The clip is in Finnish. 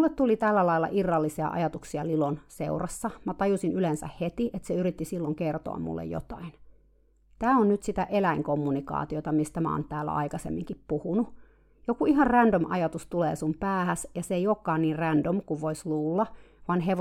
mulle tuli tällä lailla irrallisia ajatuksia Lilon seurassa, mä tajusin yleensä heti, että se yritti silloin kertoa mulle jotain. Tämä on nyt sitä eläinkommunikaatiota, mistä mä oon täällä aikaisemminkin puhunut. Joku ihan random ajatus tulee sun päähäs ja se ei olekaan niin random kuin voisi luulla, vaan hevonen,